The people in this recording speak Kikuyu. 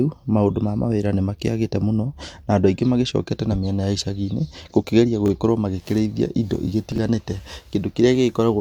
maũndũ ma mawĩra nĩmakĩagĩte mũno, na andũ aingĩ magĩcokete na mĩena ya icagi-inĩ gũkĩgeria gũgĩkorwo magĩkĩrĩithia indo igĩtiganĩte. Kĩndũ kĩrĩa gĩgĩkoragwo